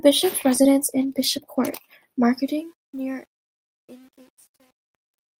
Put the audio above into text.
bishop's residence is Bishopscourt, Margaretting, near Ingatestone, Essex.